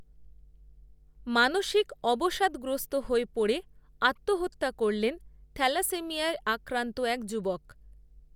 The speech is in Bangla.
মানসিক অবসাদগ্রস্ত হয়ে পড়ে, আত্মহত্যা করলেন, থ্যালাসেমিয়ায় আক্রান্ত এক যুবক